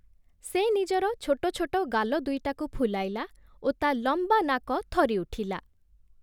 ସେ ନିଜର ଛୋଟ ଛୋଟ ଗାଲ ଦୁଇଟାକୁ ଫୁଲାଇଲା ଓ ତା ଲମ୍ବା ନାକ ଥରି ଉଠିଲା ।